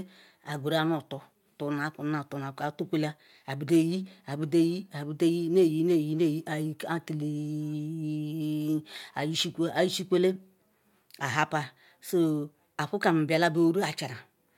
aqweruya nuotor nuotor naku nuotor naku atorkwole abideyi neyi neyi neyi ayika till anyisikuu anyisikwole ahapu so ekwu biala beoru achara